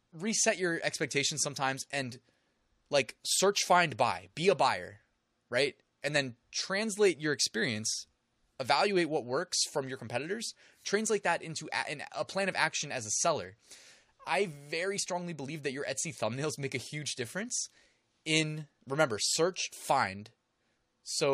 reset your expectations sometimes and like search find buy be a buyer right and then translate your experience evaluate what works from your competitors translate that into a, a plan of action as a seller i very strongly believe that your etsy thumbnails make a huge difference in remember search find so